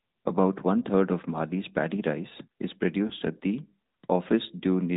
About one-third of Mali's paddy rice is produced at the Office du